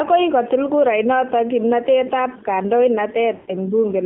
Agoi kotil kurainot kimnatet ab kandoinatet eng bunge